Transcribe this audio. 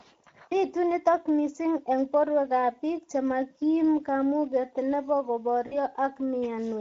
Bitu nitok mising eng' borwekab biik chemakim kamuget nebo koboryo ak myanwek